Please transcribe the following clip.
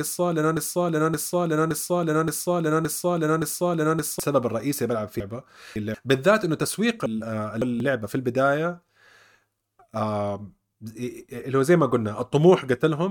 السبب الرئيسي بلعب فيه اللعبه بالذات انه تسويق اللعبه في البدايه اللي هو زي ما قلنا الطموح قتلهم